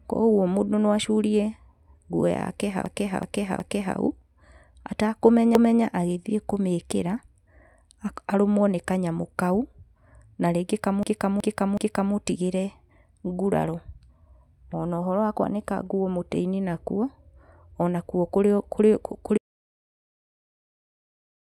kũoguo mũndũ no acurie nguo yake hau atakũmenya agĩthiĩ kũmĩkĩra arũmwo nĩ kanyamũ kau na rĩngĩ kamũtigĩre nguraro, ona ũhoro wa kwanĩka mũtĩ-inĩ nakuo, ona kuo kũrĩ